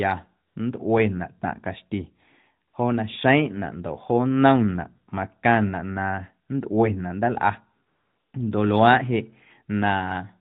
ya nntꞌuenaꞌ taⁿꞌ caxti joo naxeⁿꞌnaꞌ ndoꞌ joo nnomnaꞌ macaⁿnaꞌ na nntꞌuenaꞌ ndaalꞌa ndoꞌ luaaꞌ jeꞌ na